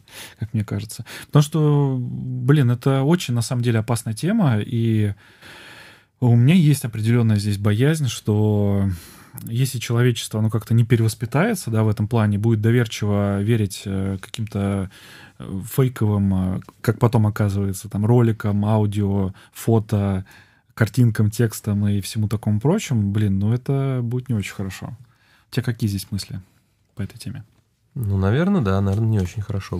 как мне кажется. Потому что, блин, это очень, на самом деле, опасная тема, и у меня есть определенная здесь боязнь, что если человечество, оно как-то не перевоспитается, да, в этом плане, будет доверчиво верить э, каким-то э, фейковым, как потом оказывается, там, роликам, аудио, фото, картинкам, текстам и всему такому прочему, блин, ну это будет не очень хорошо. У тебя какие здесь мысли по этой теме? Ну, наверное, да, наверное, не очень хорошо